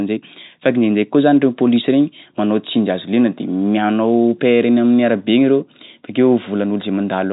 zay fa kindraindraiky koa zany reo pôlisy regny manao tsindry hazo lena de mi- anao PR eny amin'ny arabe egny reo bakeo volan'olo zay mandalo